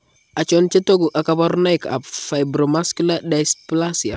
Achon chetogu ak kaborunoik ab Fibromuscular dysplasia?